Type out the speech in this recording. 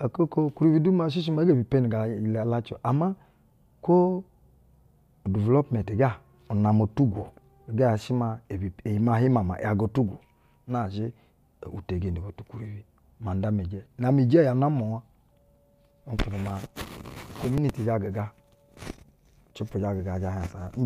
akak oko ukwuribi du maa shɛ shɛ maa ee ge bi peni iga, iga lacɛ o. Ama kwo udivilopment ga unama tugwo, igɛ shɛ maa ehi peni maa hi mama ‘yajɛ tugwo na zhɛ ehi teji tuhulo maa nda ma ijɛ. Na-amɛ ijɛ. Na-amɛ ijɛ yaa namwanwa, nkwubɛ ukwomiti zhɛ gɛga ushɛpwu zhɛ gɛga ɛ zhɛ hansa imbe